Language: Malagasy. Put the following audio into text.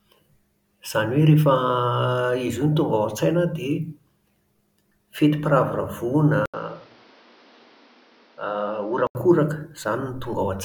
Izany hoe rehefa izy io no tonga ao an-tsaina an, dia fetim-piravoravoana a, a horakoraka, izany no tonga ao